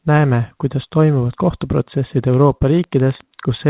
Näeme, kuidas toimuvad kohtuprotsessid Euroopa riikides, kus selliseid